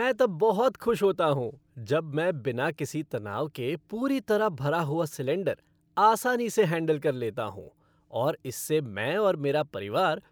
मैं तब बहुत खुश होता हूँ जब मैं बिना किसी तनाव के पूरी तरह भरा हुआ सिलेंडर आसानी से हैंडल कर लेता हूँ और इससे मैं और मेरा परिवार